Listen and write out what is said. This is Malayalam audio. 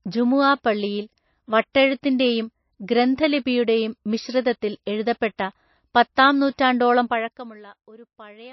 ജുമുഅ പള്ളിയിൽ, വട്ടെഴുത്തിൻ്റെയും ഗ്രന്ഥലിപിയുടെയും മിശ്രിതത്തിൽ എഴുതപ്പെട്ട പത്താംനൂറ്റാണ്ടോളം പഴക്കമുള്ള ഒരു പഴയ